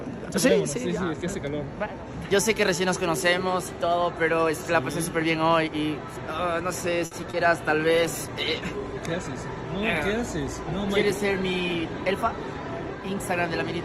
Sí, sí, sí, sí, es que hace calor. Yo sé que recién nos conocemos y todo, pero es, la pasé súper bien hoy y ah, no sé si quieras, tal vez. Eh, ¿Qué haces? No, eh, ¿qué haces? No, ¿Quieres ser mi elfa? Instagram de la militar,